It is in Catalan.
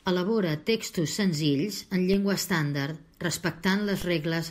Elabora textos senzills en llengua estàndard, respectant les regles